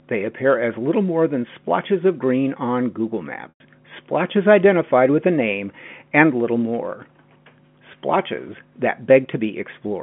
they appear as little more than splotches of green on Google Maps, splotches identified with a name, and little more. Splotches that beg to be explored.